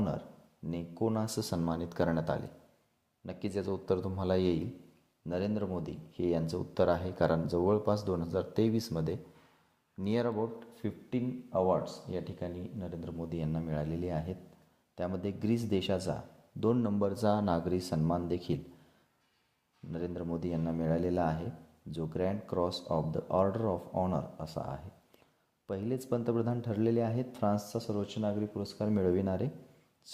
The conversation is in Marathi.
ऑनर ने सन्मानित करण्यात आले नक्कीच याचं उत्तर तुम्हाला येईल नरेंद्र मोदी हे यांचं उत्तर आहे कारण जवळपास दोन हजार तेवीसमध्ये नियर अबाउट फिफ्टीन अवॉर्ड्स या ठिकाणी नरेंद्र मोदी यांना मिळालेले आहेत त्यामध्ये ग्रीस देशाचा दोन नंबरचा नागरी सन्मान देखील नरेंद्र मोदी यांना मिळालेला आहे जो grand cross of the order of honour असा आहे पहिलेच पंतप्रधान ठरलेले आहेत फ्रान्सचा सर्वोच्च नागरी पुरस्कार मिळविणारे